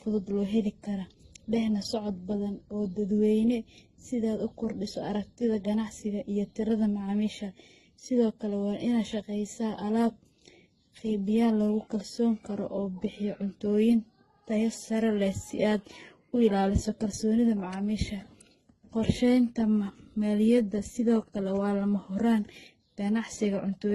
fudud loo heli karo, lehna socod badan oo dadweyne, si aad u kordhiso aragtida ganacsigaaga iyo tirada macaamiisha. Sidoo kale, waa inaad la shaqeysaa alaab qeybiyeyaal lagu kalsoonaan karo oo bixiya cuntooyin tayo sare leh si aad u ilaaliso kalsoonida macaamiisha. Qorshaynta maaliyaddaada sidoo kale waa lama huraan. Ganacsiga cuntooyinka